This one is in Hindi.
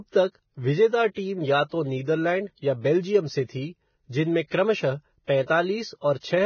तक, विजेता टीम या तो नीदरलैंड या बेल्जियम से थी, जिनमे क्रमश पैंतालीस और छः